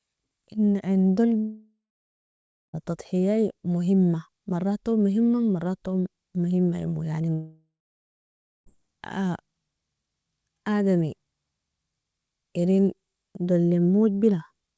- indolgidila tadhiyai mohima, maraton mohima maraton mohimaimo yani aadami erindolin mojbila